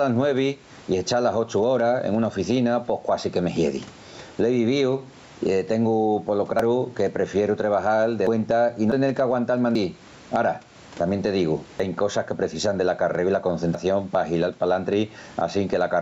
alas nuevi i echal las ochu oras en una oficina pos quasi que me hiedi. Lo ei vivíu i tengu polo craru que prefieru trebajal dela cuenta i no tenel qu'aguantal mandiletis. Ara, tamién te digu ain cosas que precisan del'acarreu i la concentración pa ahilal palantri assinque